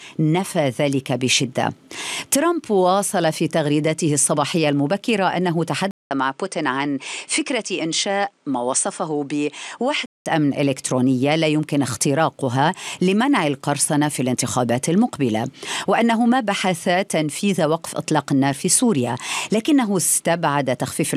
نفى ذلك بشدة ترامب واصل في تغريداته الصباحية المبكرة أنه تحدث مع بوتين عن فكرة إنشاء ما وصفه بوحدة أمن إلكترونية لا يمكن اختراقها لمنع القرصنة في الانتخابات المقبلة وأنهما بحثا تنفيذ وقف إطلاق النار في سوريا لكنه استبعد تخفيف